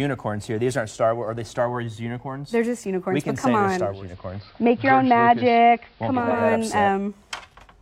unicorns here. These aren't Star Wars. Are they Star Wars unicorns? They're just unicorns. We can say on. they're Star Wars unicorns. Make your George own magic. come on. Um,